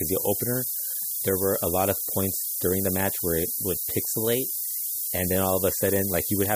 the opener, there were a lot of points during the match where it would pixelate, and then all of a sudden, like you would have